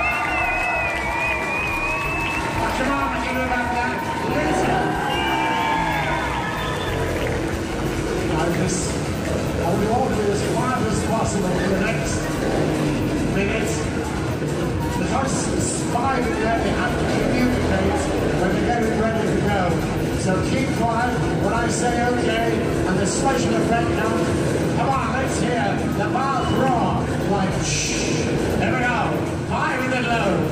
What's your mama I just... I would want to be as quiet as possible for the next minutes. Because spy in there, they have to communicate when they get it ready to go. So keep quiet. When I say okay, the slice the now. Come on, let's hear the wild roar. Like, shh. There we go. High and low.